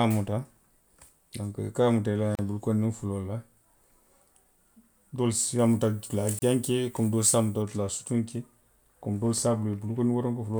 a muta. donku i ka a muta i la ňiŋ bulukondiŋ fuloolu le la. doolu se a muta dulaa jaŋ ke. komiŋ doolu se a muta dulaa sutuŋ ke, komiŋ doolu se bula bulukonodiŋ woronko fuloolu